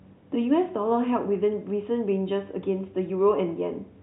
the U S dollar held within recent ranges against the euro and yen